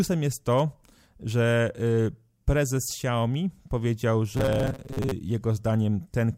newsem jest to, że y, prezes Xiaomi powiedział, że y, jego zdaniem ten